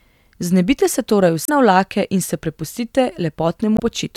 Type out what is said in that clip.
Znebite se torej vse navlake in se prepustite lepotnemu počitku.